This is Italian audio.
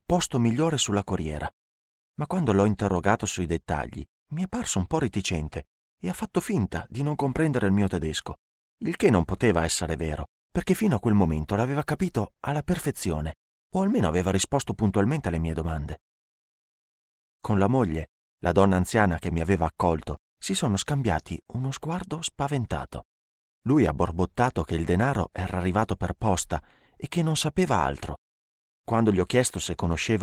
posto migliore sulla corriera, ma quando l'ho interrogato sui dettagli mi è parso un po' reticente e ha fatto finta di non comprendere il mio tedesco, il che non poteva essere vero, perché fino a quel momento l'aveva capito alla perfezione, o almeno aveva risposto puntualmente alle mie domande. Con la moglie, la donna anziana che mi aveva accolto si sono scambiati uno sguardo spaventato. Lui ha borbottato che il denaro era arrivato per posta e che non sapeva altro. Quando gli ho chiesto se conosceva